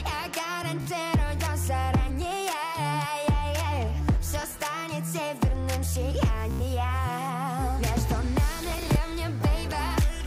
Я гарантирую заранее Все станет северным сиянием